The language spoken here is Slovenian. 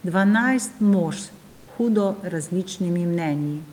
Dvanajst mož s hudo različnimi mnenji.